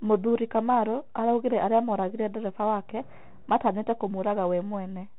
Muthũrĩ Kamarũ araũgire arĩa moragĩre dereba wake matanyĩte kũmũraga wee mwene